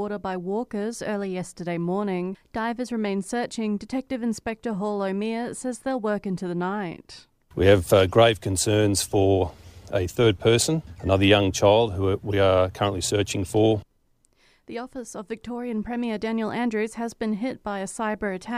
water by walkers early yesterday morning. Divers remain searching. Detective Inspector Hall O'Meara says they'll work into the night. We have uh, grave concerns for a third person, another young child who we are currently searching for. The office of Victorian Premier Daniel Andrews has been hit by a cyber